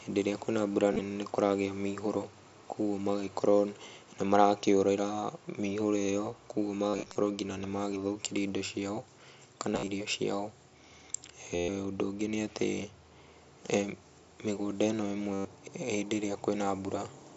hĩndĩ ĩrĩa kwĩna mbura nene nĩkũragĩa na mĩihũro koguo magagĩkorwo nĩmarakĩũrĩra mĩihũro ĩyo koguo magakorwo nginya nĩmagĩthũkĩrio indo ciao kana irio ciao. Ũndũ ũngĩ nĩ atĩ mĩgũnda ĩno ĩmwe hĩndĩ ĩrĩa kwĩna mbura